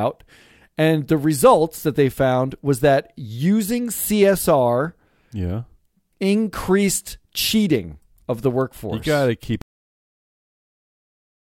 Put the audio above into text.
without. And the results that they found was that using CSR yeah. Increased cheating of the workforce. You got to keep